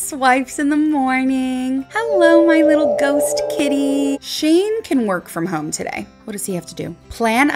swipes in the morning. Hello, my little ghost kitty. Shane can work from home today. What does he have to do? Plan